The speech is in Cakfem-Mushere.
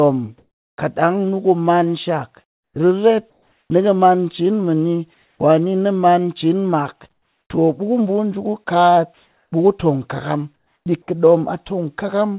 ɗom katɗang niku manshak riret, nika man cin mini kwani ni man cin mak too ɓeku baku njii ku kaatɓe ku tong kɨkam ɗik kɨ ɗom a tong kɨkam